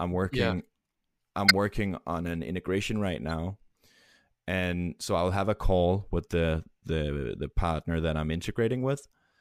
I'm working yeah. I'm working on an integration right now. And so I'll have a call with the the the partner that I'm integrating with.